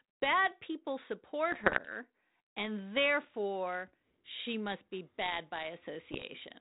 bad people support her, and therefore she must be bad by association.